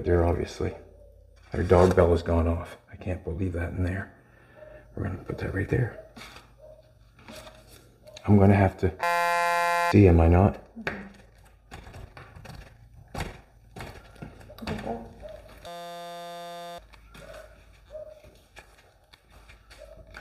there, obviously. Their dog bell has gone off. I can't believe that in there. We're going to put that right there. I'm going to have to see, am I not? I'm